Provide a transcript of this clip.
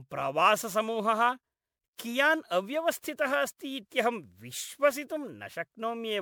प्रवाससमूहः कियान् अव्यवस्थितः अस्ति इत्यहं विश्वसितुं न शक्नोम्येव।